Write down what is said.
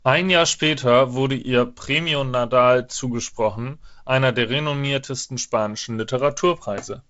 Ein Jahr später wurde ihr der Premio Nadal zugesprochen, einer der renommiertesten spanischen Literaturpreise.